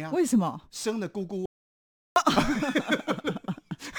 啊？为什么生了姑姑